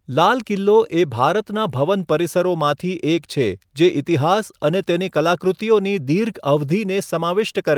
લાલ કિલ્લો એ ભારતના ભવન પરિસરોમાંથી એક છે જે ઇતિહાસ અને તેની કલાકૃતિઓની દીર્ઘ અવધિને સમાવિષ્ટ